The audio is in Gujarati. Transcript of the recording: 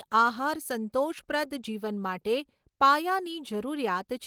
આહાર સંતોષપ્રદ જીવન માટે પાયાની જરૂરિયાત